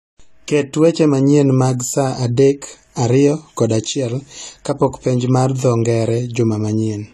Ket weche manyien mag saa adek, ariyo kod achiel kapok penj mar dho ngere juma manyien.